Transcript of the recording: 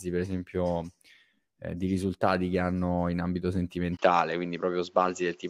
per esempio eh, di risultati che hanno in ambito sentimentale, quindi proprio sbalzi del tipo